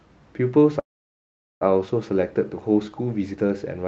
pupils are also selected to host school visitors and